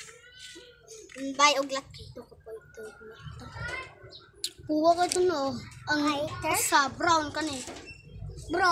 Bay og laki. Kuha ko ito no. Ang sa brown ka ni. Brown.